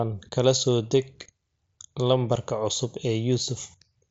kala soo deg lambarka cusub ee yusuf